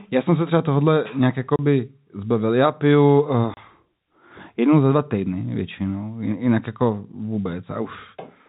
já jsem se třeba tohle nějak jakoby zbavil. Já piju uh, jednou za dva týdny většinou, jinak jako vůbec a už